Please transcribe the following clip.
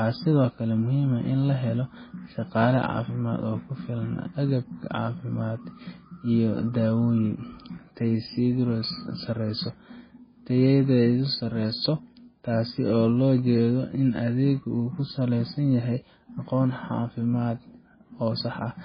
sidoo kale muhiim ah in la helo shaqaale caafimaad oo ku filan, agab caafimaad, iyo daawooyin. Tayadiisu sarreyso, taasoo loola jeedo in adeega uu ku saleysan yahay aqoon caafimaad oo sax ah,